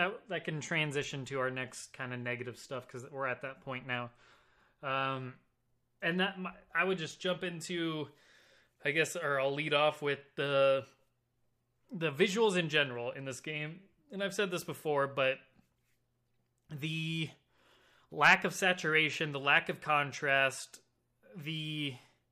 that that can transition to our next kind of negative stuff because we're at that point now. Um, and that I would just jump into, I guess, or I'll lead off with the the visuals in general in this game. And I've said this before, but the lack of saturation, the lack of contrast, the